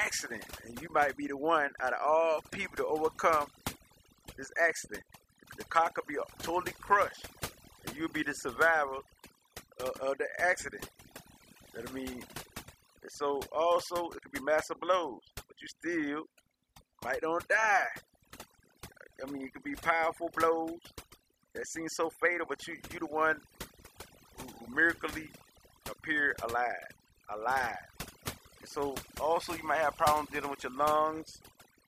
accident, and you might be the one out of all people to overcome this accident. The, the car could be totally crushed, and you'll be the survivor of, of the accident. That I mean, and so also it could be massive blows, but you still might not die. I mean, it could be powerful blows that seem so fatal, but you you the one who, who miraculously appear alive, alive. And so also you might have problems dealing with your lungs. You